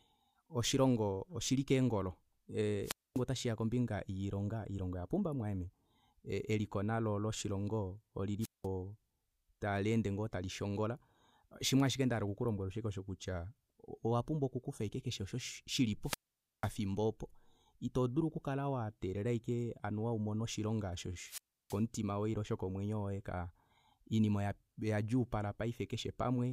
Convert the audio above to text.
oshilongo oshili keengolo otashiya kombinga yoilonga oilonga oyapumba mumwameme eliko nalo loshilongo olilipo taleende ngoo talishongola shimaashike osho ndahala okukulombwela oshosho ashike kutya owapumbwa okukufa keshe osho shilipo pakafimbo oopo ito dulu okukala wateelela ashike anuwa umone oshilonga osho shokomutima woye ile shokomwenyo woye kaya oinima oyadjuupala paife keshe pamwe